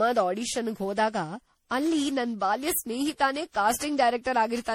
ಆಡಿಷನ್ನಿಗ್ ಹೋದಾಗ ಅಲ್ಲಿ ನನ್ ಬಾಲ್ಯದ್ ಸ್ನೇಹಿತನೇ ಕಾಸ್ಟಿಂಗ್ ಡೈರೆಕ್ಟರ್‌ ಆಗಿರ್ತಾನೆ